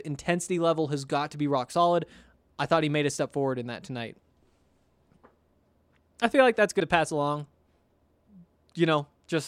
intensity level has got to be rock solid. I thought he made a step forward in that tonight. I feel like that's good to pass along. You know, just